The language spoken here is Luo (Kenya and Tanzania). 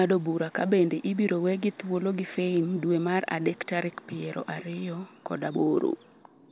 ng'ado bura ka bende ibiro wegi thuolo gi fain dwe mar adek tarik piero ariyo kod aboro